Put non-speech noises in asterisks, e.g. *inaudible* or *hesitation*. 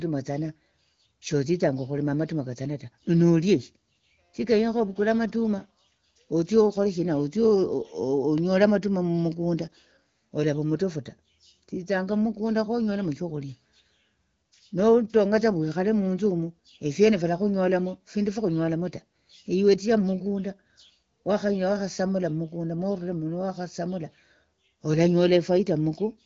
mwatsana shotsitsanga okhulima amatuma katsana ta ninolie shi shikenyekha ovukule amatuma otsie okhole shina otsie *hesitation* onyole amatuma mukunda olava omutofu ta tsitsanga mukunda khonyolemo shokuhulia notong'atsa mbu wekhali munthu umu efienefilakhunyola findu fikhunyolamu ta iwe tsia mukunda wakhañyo wakhasamula mukunda morulemo niwakhasamula olanyola efaita muku